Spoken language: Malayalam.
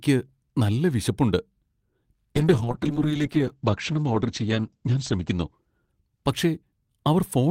നല്ല വിശപ്പുണ്ട്, എന്റെ ഹോട്ടൽ മുറിയിലേക്ക് ഭക്ഷണം ഓഡർ ചെയ്യാൻ ഞാൻ ശ്രമിക്കുന്നു. പക്ഷേ അവർ ഫോണ്